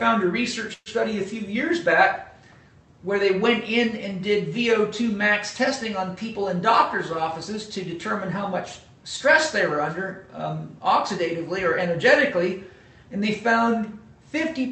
found a research study a few years back where they went in and did VO2 max testing on people in doctors' offices to determine how much stress they were under, um, oxidatively or energetically, and they found